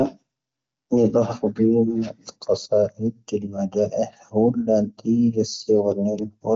ⵍⴰⵏⴰ ⵇⴰⵙⴰ ⵉⴷⵓ